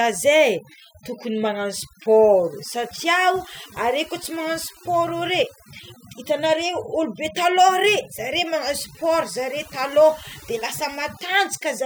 zaza é tokony magnagno sport satria o are ko tsy managno sport are itanareo olo be taloha regny zare magnagno sport zare taloh de lasa mantanjaka ka